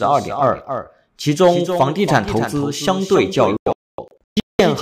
之十二点二，其中房地产投资相对较弱，基建和